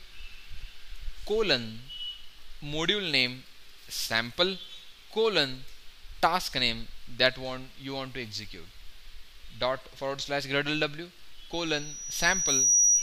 colon module name sample colon task name that one you want to execute dot forward slash gradle w colon sample